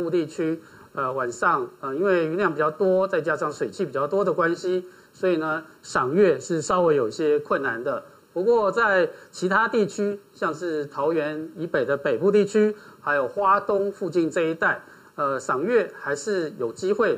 地区，呃，晚上呃，因为云量比较多，再加上水汽比较多的关系，所以呢，赏月是稍微有一些困难的。不过在其他地区，像是桃园以北的北部地区，还有花东附近这一带。呃，赏月还是有机会